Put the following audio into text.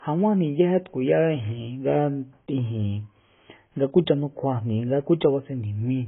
ja majni nguije tkuya ijin nga ijin nga kucha nukjuajni nga kucha basenejmijniya